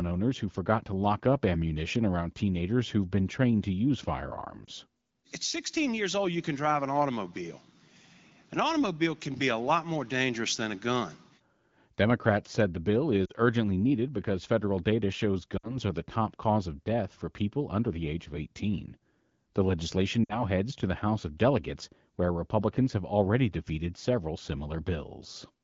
owners who forgot to lock up ammunition around teenagers who've been trained to use firearms. At 16 years old, you can drive an automobile. An automobile can be a lot more dangerous than a gun. Democrats said the bill is urgently needed because federal data shows guns are the top cause of death for people under the age of 18. The legislation now heads to the House of Delegates, where Republicans have already defeated several similar bills.